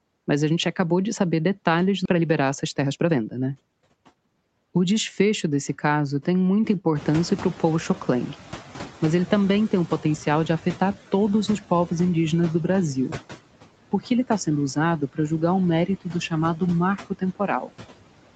Mas a gente acabou de saber detalhes para liberar essas terras para venda, né? O desfecho desse caso tem muita importância para o povo Xokleng, mas ele também tem o potencial de afetar todos os povos indígenas do Brasil, porque ele está sendo usado para julgar o mérito do chamado marco temporal,